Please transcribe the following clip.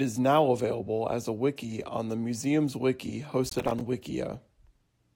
is now available as a wiki on the "MuseumsWiki", hosted on Wikia.